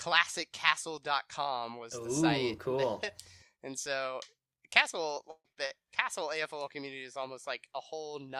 classiccastle.com was the Ooh, site. cool. and so castle like the castle AFOL community is almost like a whole